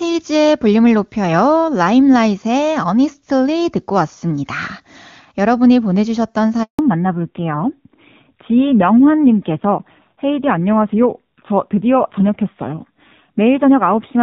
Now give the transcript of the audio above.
헤이즈의 볼륨을 높여요. 라임라이트의 Honestly 듣고 왔습니다. 여러분이 보내주셨던 사연 만나볼게요. 지명환님께서 헤이디 안녕하세요. 저 드디어 전역했어요. 매일 저녁 9시만